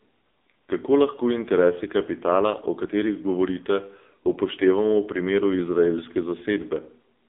Kako lahko interese kapitala, o katerih govorite, upoštevamo v primeru izraelske zasedbe?